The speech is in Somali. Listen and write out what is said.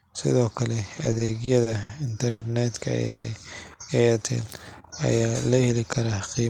sidokale adeegyada intarnetka ee airtel aya laheli karaa qeymo